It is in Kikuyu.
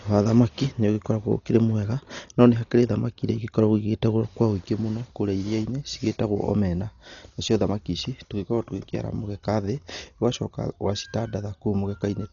wa thamaki nĩũgĩkoragwo ũkĩrĩ mwega, no nĩ hakĩrĩ thamaki iria igĩkoragwo igĩgĩtegwo kwa uingĩ mũno kũrĩa irianĩ; cigĩtagwo Omena. Nacio thamaki ici tugĩkoragwo tugĩkĩara mũgeka thĩ. Ũgacoka ũgacitandatha kũu mũgekainĩ